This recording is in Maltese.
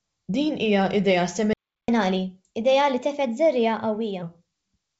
Din hija idea seminali, idea li tefgħet żerriegħa qawwija.